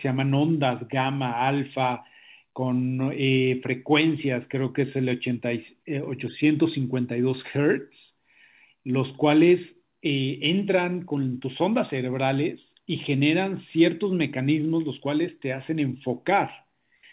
se llaman ondas, gamma, alfa, con eh, frecuencias, creo que es el ochenta y- eh, ochocientos cincuenta y dos Hz los cuales eh, entran con tus ondas cerebrales y generan ciertos mecanismos los cuales te hacen enfocar.